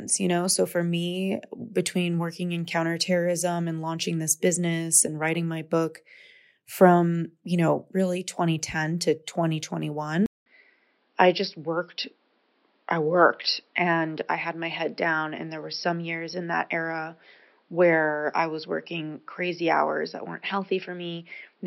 you know? So for me, between working in counterterrorism and launching this business and writing my book from, you know, really 2010 to 2021, I just worked. I worked and I had my head down. And there were some years in that era where I was working crazy hours that weren't healthy for me.